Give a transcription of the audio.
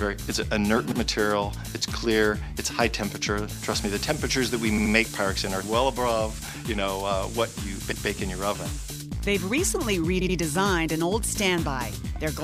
very it's an inert material, it's clear, it's high temperature. Trust me, the temperatures that we make Pyrex in are well above, you know, uh, what you bake in your oven. They've recently redesigned an old standby, their